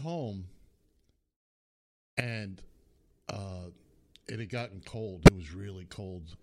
home, and uh, it had gotten cold. It was really cold